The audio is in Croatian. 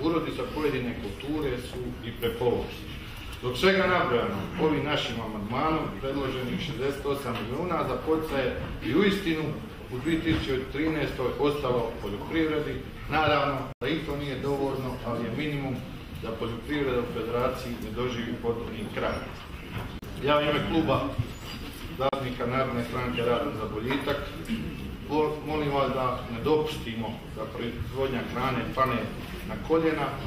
Urodi za pojedine kulture su i prepoloženi. Dok svega nabrojano, ovim našim amandmanom predloženih 68 milijuna za pocaje i u istinu u 2013. ostalo u poljoprivredi. Naravno da i to nije dovoljno, ali je minimum da poljoprivreda u federaciji ne doživi potrebni kraj. Ja u ime kluba zastupnika Narodne stranke radim za boljitak molim vas da ne dopustimo da proizvodnja hrane pane na koljena